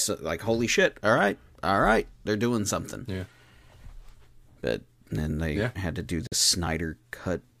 to like holy shit, all right, all right, they're doing something. Yeah. But then they yeah. had to do the Snyder cut